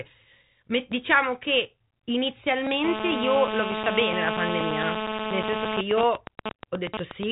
riesco". Diciamo che inizialmente io l'ho vissuta bene la pandemia, nel senso che io ho detto "Sì,